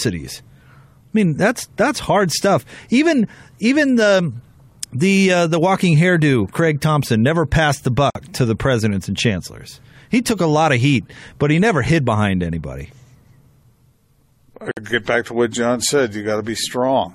I mean, that's that's hard stuff. Even even the the uh, the walking hairdo, Craig Thompson, never passed the buck to the presidents and chancellors. He took a lot of heat, but he never hid behind anybody. I get back to what John said. You got to be strong,